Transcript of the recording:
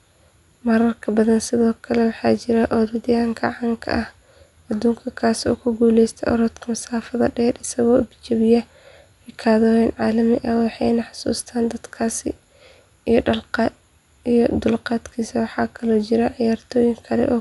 marar badan sidoo kale waxaa jira orodyahanka caan ka ah aduunka kaas oo ku guuleystay orodka masaafada dheer isagoo jabiyay rikoodhyo caalami ah waxaana lagu xasuustaa dadaalkiisa iyo dulqaadkiisa waxaa kaloo jira ciyaartooy kale oo